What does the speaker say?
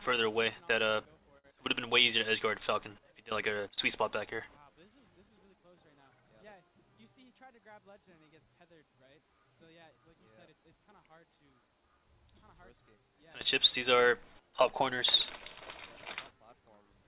further away. That uh, would have been way easier to guard Falcon if he did like a sweet spot back here. Wow, this is, this is really close right now. Yeah. yeah. you see, he tried to grab Legend and it gets tethered, right? So yeah, like you yeah. said, it's, it's kind of hard to kind of hard. Yeah. Kind of chips. These are pop corners.